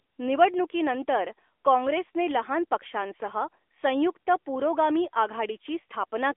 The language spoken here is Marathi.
निवडणुकीनंतर काँग्रेसने लहान पक्षांसह संयुक्त पुरोगामी आघाडीची स्थापना